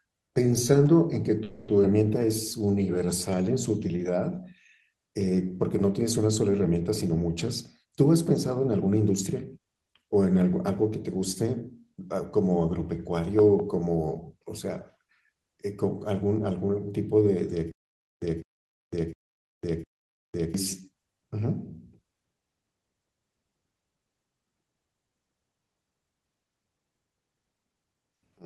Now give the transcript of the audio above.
Pensando en que tu herramienta es universal en su utilidad, eh, porque no tienes una sola herramienta, sino muchas, ¿tú has pensado en alguna industria o en algo, algo que te guste ah, como agropecuario, como, o sea, eh, con algún, algún tipo de, de es... Ajá,